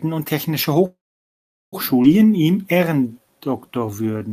und Technische Hochschulen verliehen ihm Ehrendoktorwürden.